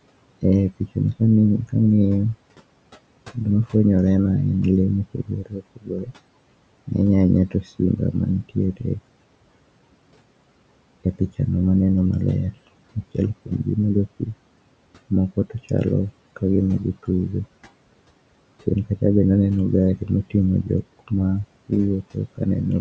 E pichani kang'iyo gima fwenyore na en lee mopogore opogore ahinya ahinya to simba mantiere e pichano maneno maler. Achiel kuom gi modho pii moko to chalo gima gi tugo, chien kacha bende aneno gari otingo jokma wuotho kaneno